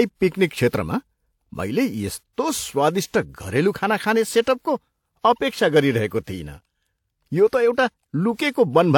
Picnic क्षेत्रमा मैले यस्तो स्वादिष्ट घरेलु खाना खाने सेटअपको अपेक्षा गरिरहेको थिइनँ! यो त एउटा लुकेको बनभात